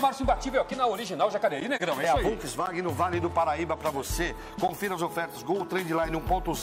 Márcio imbatível aqui na Original Jacareí Negrão, é, é isso aí. a Volkswagen no Vale do Paraíba para você. Confira as ofertas Gol Trendline 1.0.